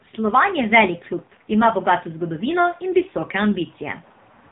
Slovan je velik klub, ima bogato zgodovino in visoke ambicije.